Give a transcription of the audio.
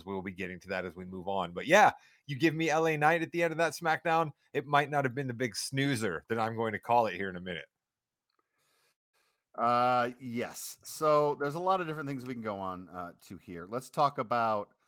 we will be getting to that as we move on. But yeah, you give me LA Knight at the end of that SmackDown, it might not have been the big snoozer that I'm going to call it here in a minute. Uh, yes. So there's a lot of different things we can go on uh, to here. Let's talk about